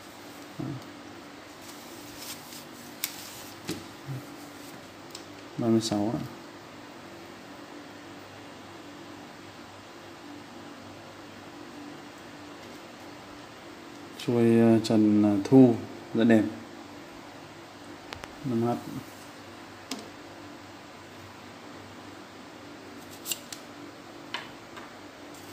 36 ạ chuôi ờ, Trần ờ, Thu rất đẹp năm hát